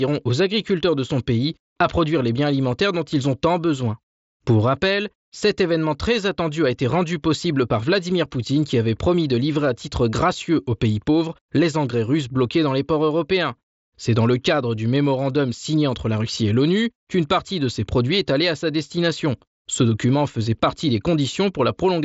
aux agriculteurs de son pays à produire les biens alimentaires dont ils ont tant besoin. Pour rappel, cet événement très attendu a été rendu possible par Vladimir Poutine qui avait promis de livrer à titre gracieux aux pays pauvres les engrais russes bloqués dans les ports européens. C'est dans le cadre du mémorandum signé entre la Russie et l'ONU qu'une partie de ces produits est allée à sa destination. Ce document faisait partie des conditions pour la prolongation